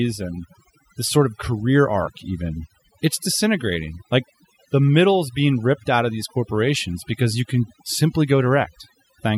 and the sort of career arc, even, it's disintegrating. Like the middle is being ripped out of these corporations because you can simply go direct thanks